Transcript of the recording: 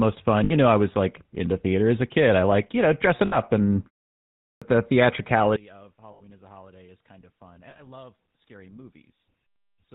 most fun. You know, I was like into theater as a kid. I like, you know, dressing up and the theatricality of Halloween as a holiday is kind of fun. And love scary movies. So